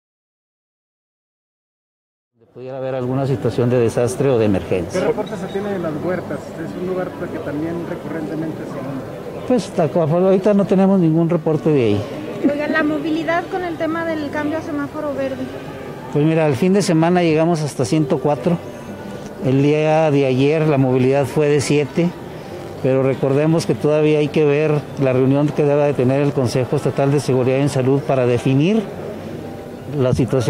de no permitir construcciones en zonas donde pudiera haber alguna situación de desastre o de emergencia. ¿Qué reporte se tiene de las huertas? Es un lugar que también recurrentemente se inunda. Pues ahorita no tenemos ningún reporte de ahí. Oiga, la movilidad con el tema del cambio a semáforo verde. Pues mira, al fin de semana llegamos hasta 104. El día de ayer la movilidad fue de 7 pero recordemos que todavía hay que ver la reunión que debe tener el Consejo Estatal de Seguridad en Salud para definir la situación